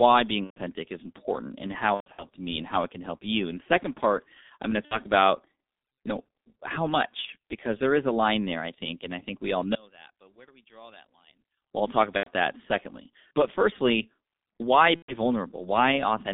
why being authentic is important and how it's helped me and how it can help you. And the second part, I'm going to talk about, you know, how much because there is a line there, I think, and I think we all know that. But where do we draw that line? Well, I'll talk about that secondly. But firstly, why vulnerable? Why